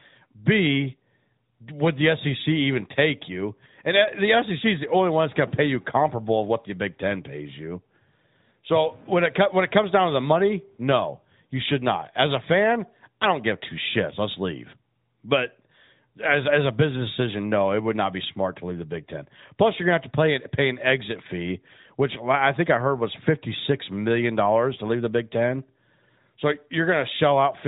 B. Would the SEC even take you? And uh, the SEC is the only one that's going to pay you comparable of what the Big Ten pays you. So when it when it comes down to the money, no. You should not. As a fan, I don't give two shits. Let's leave. But as as a business decision, no, it would not be smart to leave the Big Ten. Plus, you're gonna have to pay pay an exit fee, which I think I heard was fifty six million dollars to leave the Big Ten. So you're gonna shell out